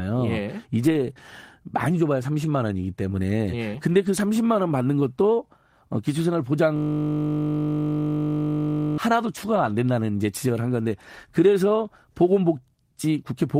예. 이제 많이 줘봐야 30만 원이기 때문에 예. 근데 그 30만 원 받는 것도 어, 기초생활 보장 하나도 추가가 안 된다는 이제 지적을 한 건데 그래서 보건복 지 국회